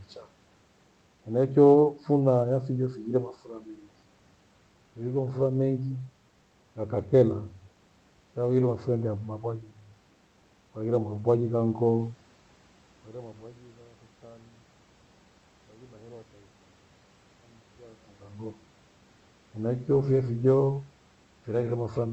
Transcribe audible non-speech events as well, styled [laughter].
Henaicho phuna yafighe fighire mafura mengi. Fighire mafura mengi hakakela kiragindo mafura me- [unintelligible] mengi. Ukaghira mrumbu waijiga ngoo, kwairima mambuagina sukali kwairima hero hataiimara kwani mafura yafunga ngoo. Henaicho fuye vijo firaghire mafura